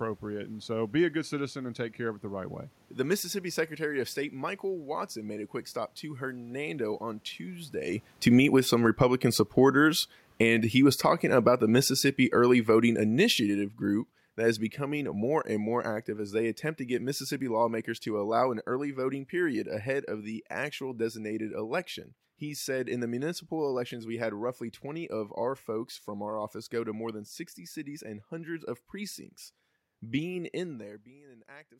appropriate. And so be a good citizen and take care of it the right way. The Mississippi Secretary of State, Michael Watson, made a quick stop to Hernando on Tuesday to meet with some Republican supporters. And he was talking about the Mississippi Early Voting Initiative Group, that is becoming more and more active as they attempt to get Mississippi lawmakers to allow an early voting period ahead of the actual designated election. He said, In the municipal elections, we had roughly 20 of our folks from our office go to more than 60 cities and hundreds of precincts being in there, being an active